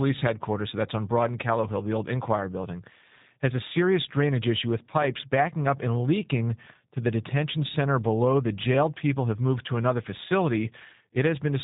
police headquarters, so that's on Broad and Callowhill, the old Inquirer building, has a serious drainage issue with pipes backing up and leaking to the detention center below. The jailed people have moved to another facility. It has been